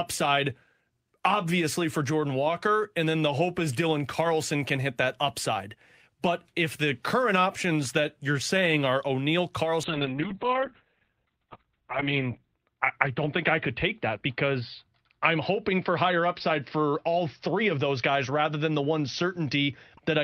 upside, obviously, for Jordan Walker. And then the hope is Dylan Carlson can hit that upside. But if the current options that you're saying are O'Neill, Carlson, and Nootbaar, I mean, I, I don't think I could take that because I'm hoping for higher upside for all three of those guys rather than the one certainty that I